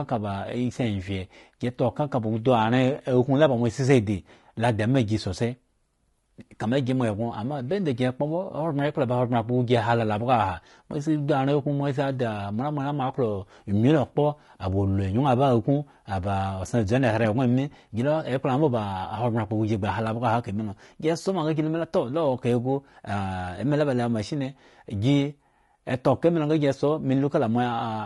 ka ba isin envye, toh oka ka ba aven akun la mo siise di le dema si sosai kama gi mo eggon amma bai ende gi ye kpo mbo lekpo ahogbren kpo gu si ha lo la akgohaha mo si udu aren akun mosi daa malama ma wo nyun lo oko aba ulu niyun aba akun aba dzu enasarawa eggon ami gile ekhoaa mbo ta ahogbre gu gi ba ha lo abgohaha kami lo gi soo ma nga si luy la toh olowo ekahe gu teme la ba la wo ma shine gi etoh oka mi lo nga me soo me lu kala ma